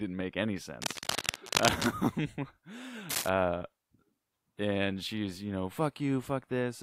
didn't make any sense. Uh, and she's, you know, fuck you, fuck this,